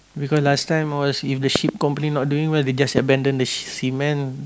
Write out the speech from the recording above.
because last time always if the ship company not doing well they just abandon the cement